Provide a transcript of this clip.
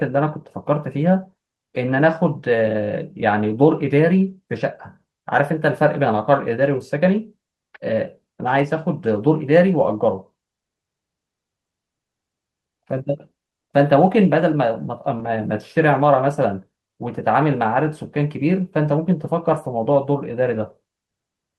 اللي انا كنت فكرت فيها ان انا اخد آه، يعني دور اداري في شقه عارف انت الفرق بين العقار الاداري والسكني آه، انا عايز اخد دور اداري واجره فانت فانت ممكن بدل ما ما ما ما تشتري عماره مثلا وتتعامل مع عدد سكان كبير فانت ممكن تفكر في موضوع الدور الاداري ده